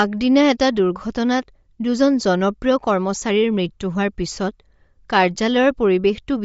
আগদিনা এটা দুৰ্ঘটনাত দুজন জনপ্ৰিয় কৰ্মচাৰীৰ মৃত্যু হোৱাৰ পিছত কাৰ্যালয়ৰ পৰিৱেশটো